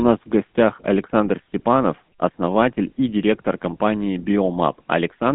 нас в гостях Александр Степанов, основатель и директор компании Biomap. Александр,